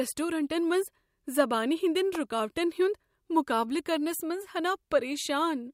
ریسٹورینٹن منز زبانہ ہندین رکاوٹن ہند مقابلہٕ کرنس منز ہناہ پریشان۔